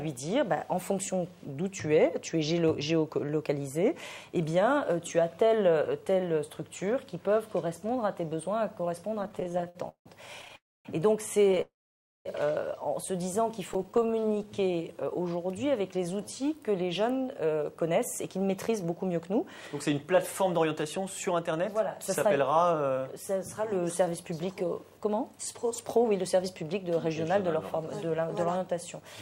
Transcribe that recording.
lui dire, bah, en fonction d'où tu es, tu es géolocalisé, et eh bien, tu as telle, telle structure qui peut correspondre à tes besoins, correspondre à tes attentes. Et donc c'est euh, en se disant qu'il faut communiquer euh, aujourd'hui avec les outils que les jeunes euh, connaissent et qu'ils maîtrisent beaucoup mieux que nous. Donc c'est une plateforme d'orientation sur Internet voilà, ça s'appellera... Ça sera le service public Comment SPRO. SPRO, oui, le service public de, régional de l'orientation. De l'orientation.